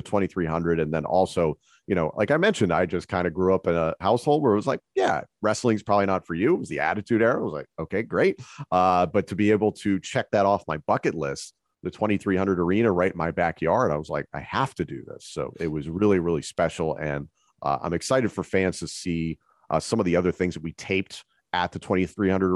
2300 and then also you know like i mentioned i just kind of grew up in a household where it was like yeah wrestling's probably not for you it was the attitude era I was like okay great uh, but to be able to check that off my bucket list the 2300 arena right in my backyard i was like i have to do this so it was really really special and uh, i'm excited for fans to see uh, some of the other things that we taped at the 2300